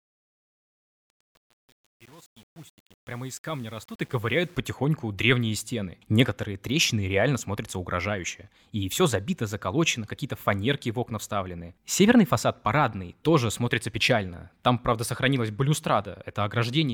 так разрушается. Его захватывают всякие березки и кустики. Прямо из камня растут и ковыряют потихоньку древние стены. Некоторые трещины реально смотрятся угрожающе. И все забито, заколочено, какие-то фанерки в окна вставлены. Северный фасад парадный тоже смотрится печально. Там, правда, сохранилась балюстрада, фасада, это ограждение